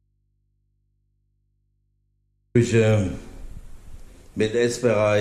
Wohnküche mit Essbereich.